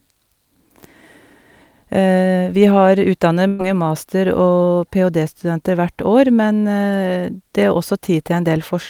Vi har utdanner mange master- og PhD-studenter hvert år, men det er også tid til en del